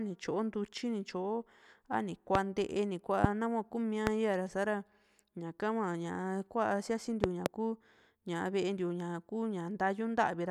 nityo ntutyi ni tyo a ni kua nte´e ni kua nikua nahua kumía yaa ra sa´ra ñaka hua kua´a síasintiu